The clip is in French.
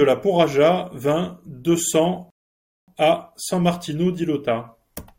la Porraja, vingt, deux cents à San-Martino-di-Lota